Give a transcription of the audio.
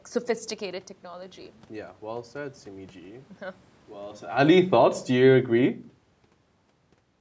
sophisticated technology. Yeah, well said, Simiji. well said. Ali, thoughts? Do you agree?